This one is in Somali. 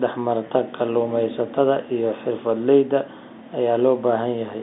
dhexmarta kalluumeysatada iyo xirfadleyda ayaa loo baahan yahay.